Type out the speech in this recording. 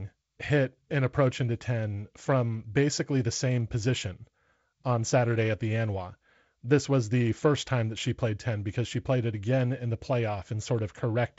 hit an approach into 10 from basically the same position on Saturday at the ANWA this was the first time that she played 10 because she played it again in the playoff and sort of corrected